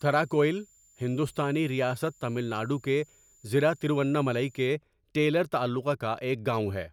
تھراکوئل ہندوستانی ریاست تامل ناڈو کے ضلع تروونملائی کے ٹیلر تعلقہ کا ایک گاؤں ہے۔